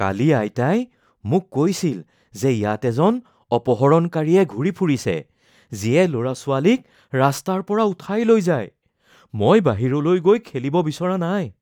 কালি আইতাই মোক কৈছিল যে ইয়াত এজন অপহৰণকাৰীয়ে ঘূৰি ফুৰিছে, যিয়ে ল’ৰা-ছোৱালীক ৰাস্তাৰ পৰা উঠাই লৈ যায়। মই বাহিৰলৈ গৈ খেলিব বিচৰা নাই।